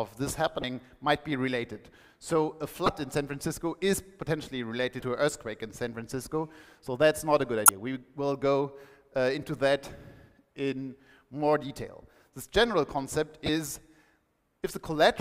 of this happening might be related. So a flood in San Francisco is potentially related to an earthquake in San Francisco, so that's not a good idea. We will go uh, into that in more detail. This general concept is if the collateral